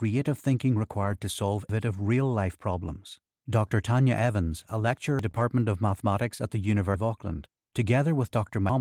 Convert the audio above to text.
creative thinking required to solve innovative real life problems. Dr. Tanya Evans, a lecturer Department of Mathematics at the University of Auckland, Together with Dr. Mike